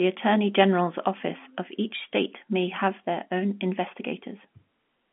the Attorney General's office of each state may have their own investigators.